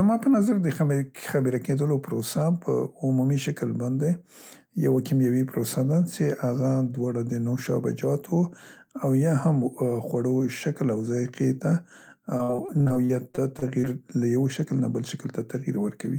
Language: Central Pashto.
زما په نظرد خم، خمیره کیدلو پروسه په عمومي شکل باندې یو کیمیاوي پروسه ده څې هغه دواړه د نوشابه جاتو او یا هم خوړو شکل او ذایقې ته او نوعیت ته تغییر، له یو شکل نه به شکل ته تغییر ورکوي.